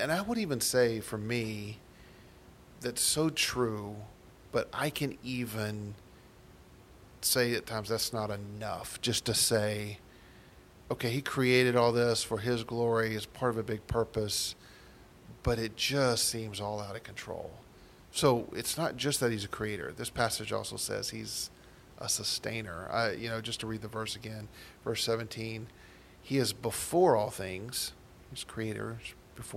and I would even say for me, that's so true, but I can even say at times that's not enough just to say, okay, he created all this for his glory, it's part of a big purpose, but it just seems all out of control. So it's not just that he's a creator. This passage also says he's a sustainer. I, you know, just to read the verse again, verse 17, he is before all things, he's creator before